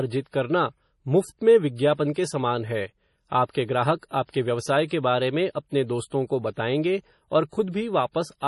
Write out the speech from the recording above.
अर्जित करना मुफ्त में विज्ञापन के समान है, आपके ग्राहक आपके व्यवसाय के बारे में अपने दोस्तों को बताएंगे और खुद भी वापस